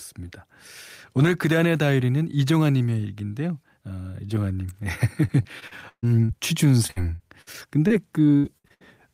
들으셨습니다. 오늘 그대안의 다이어리는 이종아님의 일기인데요. 어, 이종아님, 음, 취준생. 근데 그